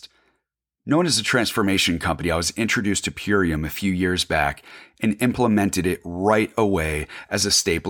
Known as a transformation company, I was introduced to Purium a few years back and implemented it right away as a staple